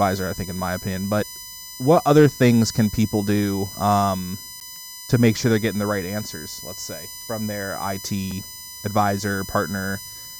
advisor, I think, in my opinion. But what other things can people do um, to make sure they're getting the right answers? Let's say from their IT advisor partner. I